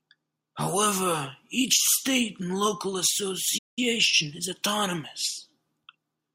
However, each state and local association is autonomous.